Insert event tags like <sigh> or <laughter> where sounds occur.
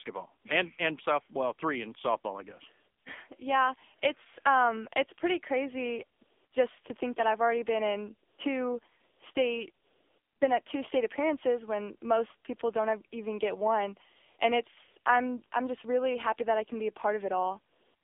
basketball and, and soft, well, three in softball, I guess. <laughs> Yeah, it's um, it's pretty crazy just to think that I've already been in two state, been at two state appearances when most people don't even get one, and it's I'm I'm just really happy that I can be a part of it all,